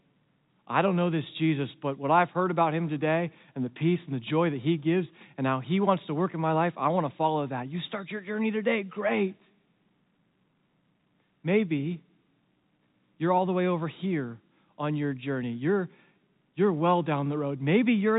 I don't know this Jesus, but what I've heard about him today and the peace and the joy that he gives and how he wants to work in my life, I want to follow that. You start your journey today, great. Maybe you're all the way over here on your journey. You're, you're well down the road. Maybe you're